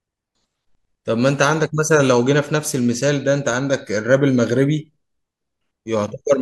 طب ما انت عندك مثلا لو جينا في نفس المثال ده انت عندك الراب المغربي يعتبر